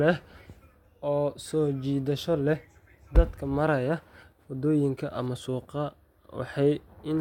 leh oo soo jiidasho leh. Dadka maraya waddooyinka ama suuqa waxay